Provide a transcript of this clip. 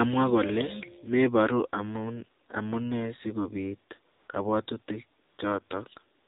Kamwa kolee meboru amunee sikobiit kabwatutik chotok